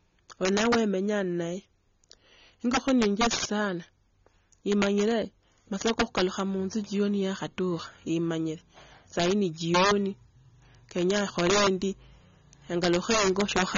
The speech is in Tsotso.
onawe menyanae. Ing'okho ne enjesi sana, imanyile masaa kho khalU khamunzi jioni ya khatukha imanyile sai ne jioni. Kenya khole indi, engalukhe ingo so